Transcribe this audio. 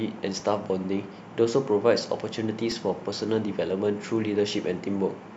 and staff bonding it also provides opportunities for personal development through leadership and teamwork